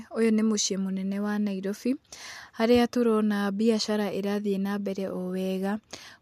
ũyũ nĩ mũciĩ mũnene wa Nairobi, harĩa tũrona mbiacara ĩrathiĩ nambere o wega.